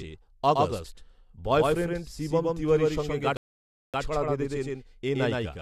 August boyfriend Shivam তিওয়ারির সঙ্গে গাঁটছড়া বেঁধেছেন এ নায়িকা